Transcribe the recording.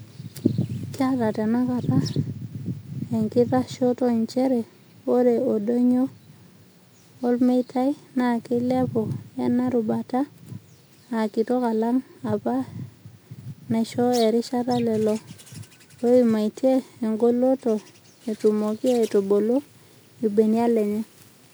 Kiata tenakata enkitashioto njeree oree edoyio olmetai naakeilepu enaa rubata aakitok alang apa neishoo erishata lelo ooimaitia egoloto etumoki aitubulu ilbeniak lenye.